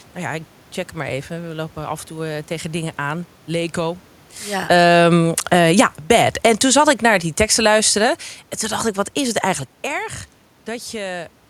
Nou ja, ik check maar even. We lopen af en toe eh, tegen dingen aan. Lego. Ja. Um, ja, Bad. En toen zat ik naar die tekst te luisteren. En toen dacht ik, wat is het eigenlijk erg dat je,